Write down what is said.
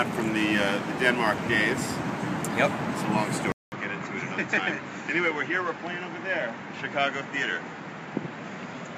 from the, uh, the Denmark days. Yep. It's a long story time. anyway, we're here. We're playing over there, Chicago Theater.